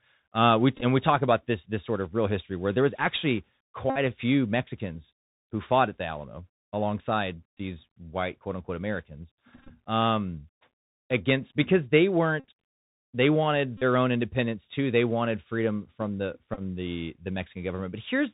Uh, we and we talk about this this sort of real history where there was actually quite a few Mexicans who fought at the Alamo alongside these white quote unquote Americans um, against because they weren't they wanted their own independence too. They wanted freedom from the from the the Mexican government. But here's